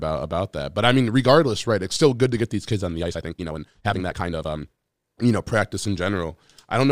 about about that. But I mean, regardless, right, it's still good to get these kids on the ice. I think you know, and having mm-hmm. that kind of um, you know practice in general I don't know